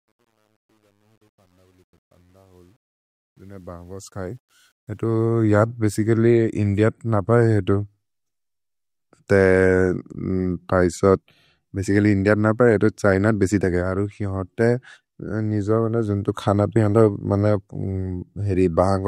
जुन्तुतु नाम् तु दनु हेतु फन्द हुलिपे, फन्द हुल्, जुने भगोस् खै। हेतु जत् बसिचल्ल्य् इन्दिअ'त् न पए हेतु, ते पैसोत्, बसिचल्ल्य् इन्दिअ'त् न पए हेतु, छ्हिन'त् बेसि दगे, अरु कि होते निजो जुन्तु खन पे जन्त मने हेरि भगोस्